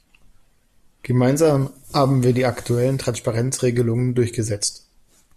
Gemeinsam haben wir die aktuellen Transparenz-Regelungen durchgesetzt.